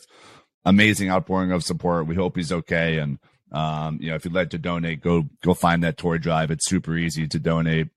amazing outpouring of support. We hope he's okay. And um, you know, if you'd like to donate, go go find that toy drive. It's super easy to donate.